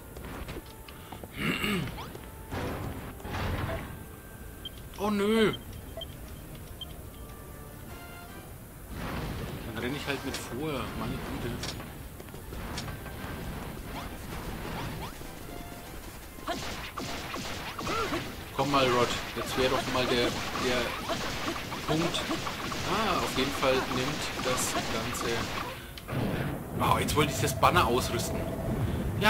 Oh nö. Dann renne ich halt mit vor, meine Güte. Komm mal, Rod. Jetzt wäre doch mal der, der Punkt. Ah, auf jeden Fall nimmt das Ganze... Wow, ah, jetzt wollte ich das Banner ausrüsten. Wir